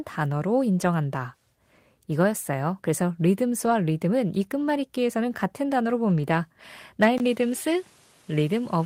단어로 인정한다. 이거였어요. 그래서 리듬스와 리듬은 이 끝말잇기에서는 같은 단어로 봅니다. 나 i 리듬스, 리듬 오브 러브,